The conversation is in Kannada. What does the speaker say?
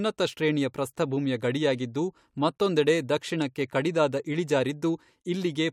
ಉನ್ನತ ಶ್ರೇಣಿಯ ಪ್ರಸ್ಥಭೂಮಿಯ ಗಡಿಯಾಗಿದ್ದು ಮತ್ತೊಂದೆಡೆ ದಕ್ಷಿಣಕ್ಕೆ ಕಡಿದಾದ ಇಳಿಜಾರಾಗಿದ್ದು ಇಲ್ಲಿಗೆ